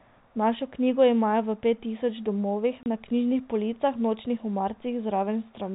Našo knjigo imajo v pet tisoč domovih, na knjižnih policah, nočnih omaricah, zraven